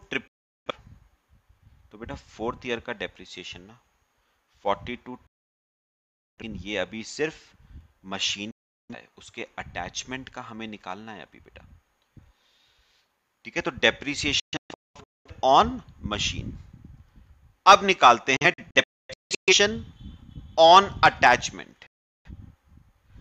triple तो बेटा fourth year का डेप्रिसिएशन ना फोर्टी टू लेकिन ये अभी सिर्फ मशीन है उसके अटैचमेंट का हमें निकालना है अभी बेटा ठीक है तो depreciation for fourth year on machine अब निकालते हैं डेप्रिसिएशन ऑन अटैचमेंट